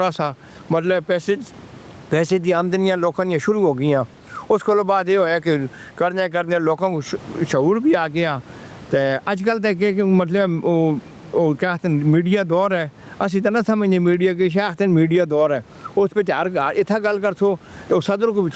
آساں ۔مطلب اے پیساں دی آنند نیاں لوکاں دی شروع ہوگئیاں۔ اس کولو بعد اے ہویا کے کرنے کرنے لوکاں شعور بھی آ گیا۔ تے آج کل دور، او کے آخدے ھن کے میڈیا دور اے، اسسی تے نہ سمجھنے میڈیا کے شہ آخدے ہن، میڈیا دور اے، اس وچ ہر ایتھا گل کرسو، اتھے صدر وی